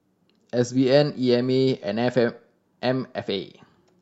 S B N E M A and F M M F A